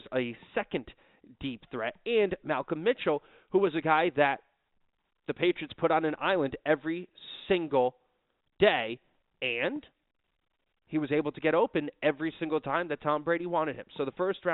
a second deep threat and Malcolm Mitchell, who was a guy that the Patriots put on an island every single day, and he was able to get open every single time that Tom Brady wanted him. So the first